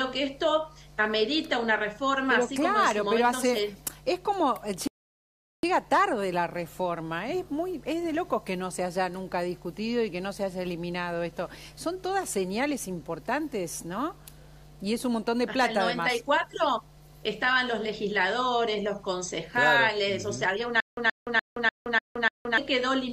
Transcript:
creo que esto amerita una reforma, así como en es como, eh, llega tarde la reforma, es muy, es de locos que no se haya nunca discutido y que no se haya eliminado esto. Son todas señales importantes, ¿no? Y es un montón de plata. Hasta el 94 estaban los legisladores, los concejales, o sea, había una quedó